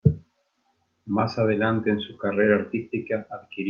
Más adelante en su carrera artística adquirió